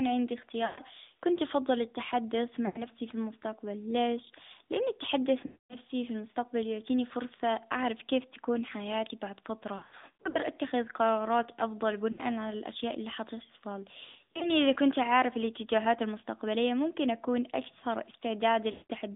أكيد كنت نختار نتحدث مع نفسي في المستقبل، باش نخطط أفضل ونفهم اللي